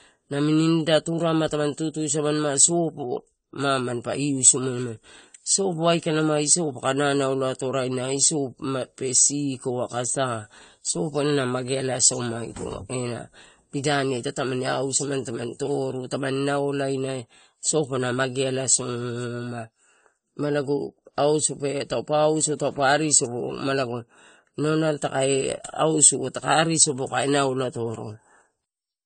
Namini nida turarema tama tutusamini ma sopo manpa iusima emani, sopo tape aikala ma isou pa nanaulo atoro raina, isou mape siko, aka sa, sopo elae na magealasoma ito ta pidaniai ita tamani ahuu samani, tamani toru, tamani naolaina, sopo taupa arisopo. Ma lagp inau nalo takae auso taka arisopo kae naulo atoro.